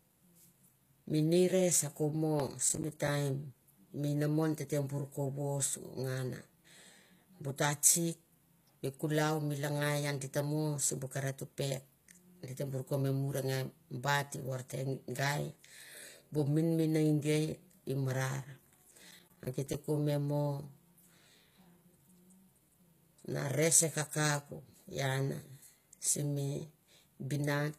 nires sim taim mi inamon tete bor ko vasu ngan na bu tatsik, m kulau mi langai di ta mo simbu keret i pek, di te bor ko me mo. na res kakauk ian simi bini.